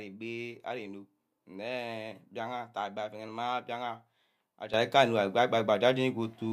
arí înug nne mbia attad aven eme mbía awo, aje ke ari igbaî igbai kutu